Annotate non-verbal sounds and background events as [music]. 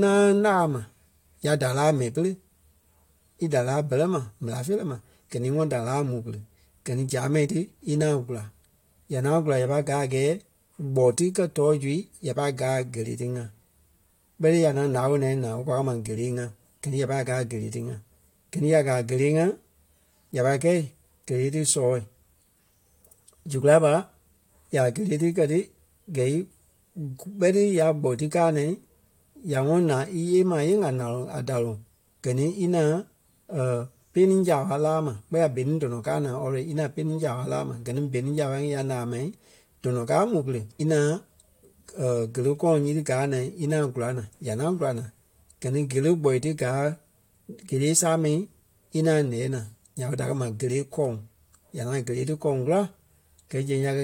náaŋ laa ma. Ya da laa mɛi pere í da laa bɛlɛ ma méla feerɛ ma gɛ ni í ŋɔnɔ da laa mu pere. Gɛ ni zâmai ti í ŋaŋ gula. Ya ŋaŋ gula ya pâi gaa a gɛɛ gbɔ ti kɛ tɔɔ zui, ya pai gaa kéle ti ŋa. ɓé ti ya ŋaŋ láa ɓo naa, naa ɓe kwa kɛ́ ma géle ŋa. Gɛ ni ya pâi gaa géle ti ŋa. Gɛ ni ya gaa géle ŋa ya pai kɛi géle ti sɔɔ̂i. Zu kulâi ɓa, ya géle ti kɛ lé gɛi ɓé ti ya gbɔ ti káa naa ya ŋɔnɔ naa íyee ma yeŋ a naa-loŋ daloŋ. Gɛ ni í ŋaŋ [hesitation] peniŋ saaɓa laa ma kpɛɛ la beniŋ dɔnɔ káa naa already í ŋaŋ peniŋ saaɓa laa ma. Gɛ ni beniŋ zaaɓa ŋí ya ǹaa mai, dɔnɔ káa mu pere í ŋaŋ [hesitation] géle kɔ̃ɔŋ nyíti gaa naai í ŋaŋ gula naa. Ya la gula naa gɛ ni géle gbɔ ti gaa géle sâmai í ŋaŋ ǹɛɛ naa nya ɓé da kɛ́ ma géle kɔ̂ŋ. Ya ŋaŋ géle ti gɔ̂ŋ kula gɛ zɛŋ nya kɛ